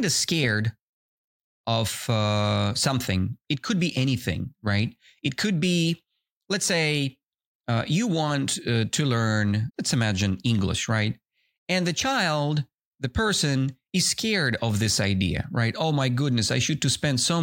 of scared of uh, something, it could be anything, right? It could be let's say uh, you want uh, to learn Let's imagine English, right? And the child, the person, is scared of this idea, right? Oh my goodness, I should to spend so